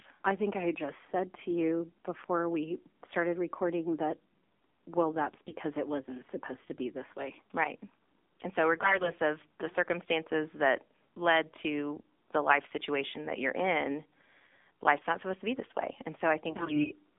I think I just said to you before we started recording that, well, that's because it wasn't supposed to be this way. Right. And so, regardless of the circumstances that led to the life situation that you're in, life's not supposed to be this way. And so, I think yeah. we